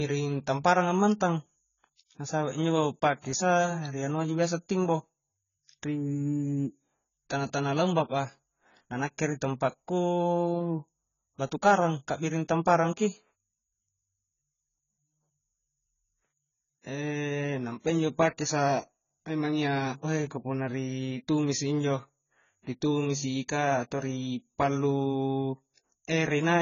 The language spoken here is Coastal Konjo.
a'biring tamparanga mantang, na saba injo pakis a ri anua ji biasa timbo, ri tana-tana lembab a, na nakke ri tempa'ku batu karang ka a'biring tamparang ki nampa injo pakis a memang iya weih ka punna ri tumisi injo ri tumisi i ka atau ri pallu erei